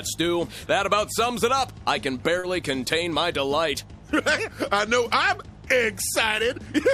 Stew. That about sums it up. I can barely contain my delight. I know I'm excited.